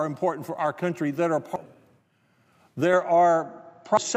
important for our country that are part There are probably